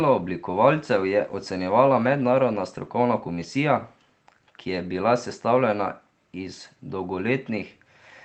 oblikovalcev je ocenjevala mednarodna strokovna komisija, ki je bila sestavljena iz dolgoletnih